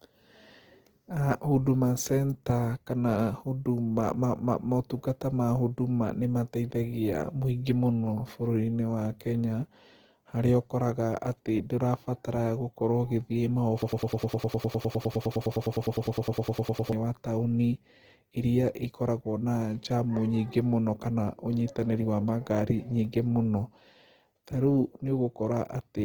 Huduma Center kana motungata ma Huduma nĩ mateithagia mũingĩ mũno bũrũri-inĩ wa Kenya. Harĩa ũkoraga atĩ ndũrabatara gũkorwo ũgĩthiĩ mawobici wa taũni irĩa ikoragwo na jam nyingĩ mũno kana ũnyitanĩri wa makaari nyingĩ mũno. Ta rĩu nĩ ũgũkora atĩ